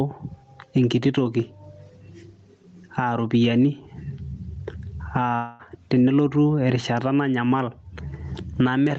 enkiti toki aropiyiani uh, ttenelotu erishata nanyamal namirr